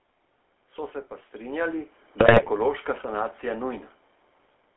So se pa strinjali, da je ekološka sanacija nujna.